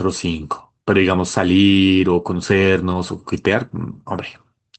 o cinco. Pero digamos salir o conocernos o coquetear, mm, hombre,